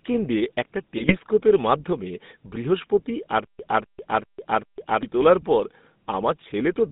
উইকেণ্ডে একটা টেলিস্কোপের মাধ্যমে বৃহস্পতি আর তোলার পর আমার ছেলে তো